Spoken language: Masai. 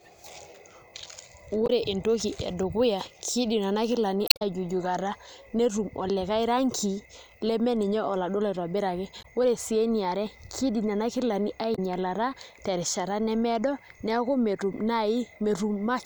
Ore entoki edukuya kiidim nena kilani aijujukata netum olikae rangi lemeninye oladuo oitobiraki, ore sii enaiare kiidim nena kilani ainyialata terishata nemeedo neeku metum naai metum market